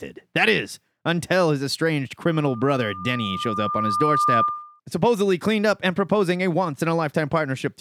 That is, until his estranged criminal brother, Denny, shows up on his doorstep supposedly cleaned up and proposing a once in a lifetime partnership